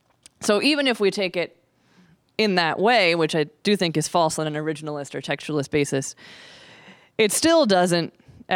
So even if we take it in that way, which I do think is false on an originalist or textualist basis, it still doesn't